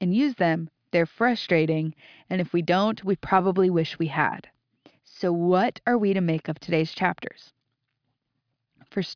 and use them, they're frustrating, and if we don't, we probably wish we had. So, what are we to make of today's chapters? For